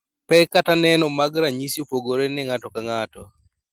Pek kata neno mag ranyisi opogore ne ng'ato ka ng'ato